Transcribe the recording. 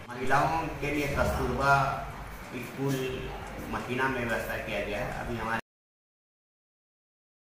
महिलाओं के लिए कस्तूरबा स्कूल मशीना में व्यवस्था किया गया है अभी हमारे